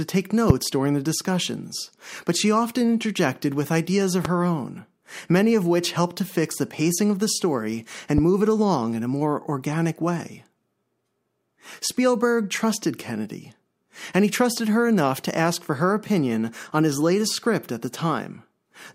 take notes during the discussions, but she often interjected with ideas of her own, many of which helped to fix the pacing of the story and move it along in a more organic way. Spielberg trusted Kennedy and he trusted her enough to ask for her opinion on his latest script at the time